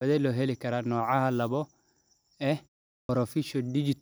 Daawadee ayaa loo heli karaa nooca laabo ee orofaciodigital